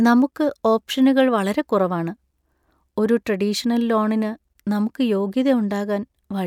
നമുക്ക് ഓപ്ഷനുകൾ വളരെ കുറവാണ് ! ഒരു ട്രെഡീഷണൽ ലോണിന് നമുക്ക് യോഗ്യത ഉണ്ടാകാൻ